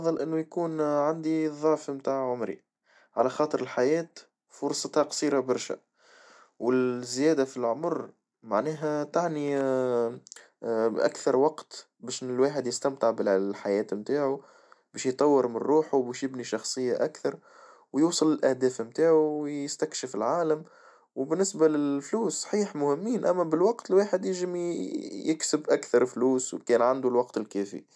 إنه يكون عندي الظعف متاع عمري، على خاطر الحياة فرصتها قصيرة برشا، والزيادة في العمر معناها تعني بأكثر وقت باش إن الواحد يستمتع بالحياة نتاعو باش يطور من روحو باش يبني شخصية أكثر، ويوصل للأهداف متاعه ويستكشف العالم وبالنسبة للفلوس صحيح مهمين، أما بالوقت الواحد يجم يكسب أكثر فلوس، ويكأن عنده الوقت الكافي.